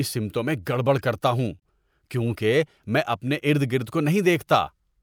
سمتوں میں گڑبڑ کرتا ہوں کیونکہ میں اپنے ارد گرد کو نہیں دیکھتا۔